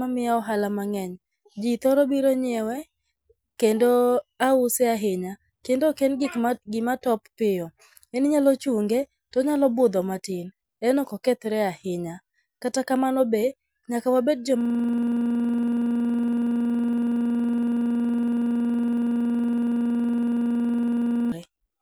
miya ohala mang'eny. Jii thoro biro nyiewe kendo ause ahinya kendo ok en gik ma gima top piyo en inyalo chunge tonyalo budho matin en ok okethre ahinya. Kata kamano be nyaka wabed joma